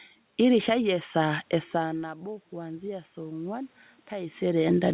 irishai esaa e saa nabo kuanzia saa onguan taisere